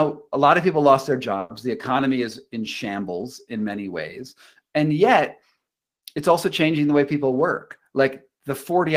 know, a lot of people lost their jobs. The economy is in shambles in many ways. And yet, it's also changing the way people work. Like the 40